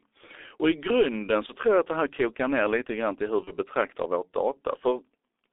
Och i grunden så tror jag att det här kokar ner lite grann till hur vi betraktar vårt data. För